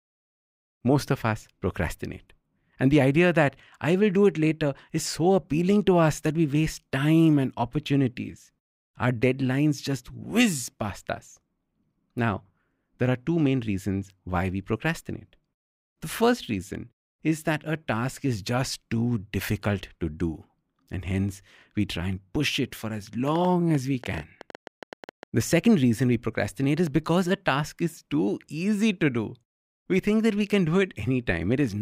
Most of us procrastinate. And the idea that I will do it later is so appealing to us that we waste time and opportunities. Our deadlines just whiz past us. Now, there are two main reasons why we procrastinate. The first reason is that a task is just too difficult to do, and hence we try and push it for as long as we can. The second reason we procrastinate is because a task is too easy to do. We think that we can do it anytime, it is